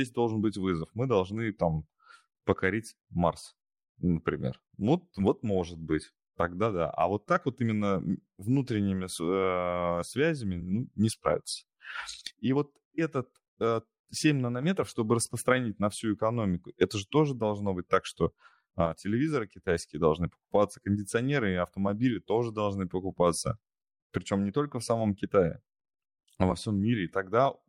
здесь должен быть вызов. Мы должны там покорить Марс, например. Вот, вот может быть. Тогда да. А вот так вот именно внутренними э, связями ну, не справиться. И вот этот э, 7 нанометров, чтобы распространить на всю экономику, это же тоже должно быть так, что а, телевизоры китайские должны покупаться, кондиционеры и автомобили тоже должны покупаться. Причем не только в самом Китае во всем мире, и тогда